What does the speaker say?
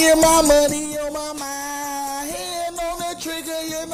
and my money on my mind. Hey trigger in my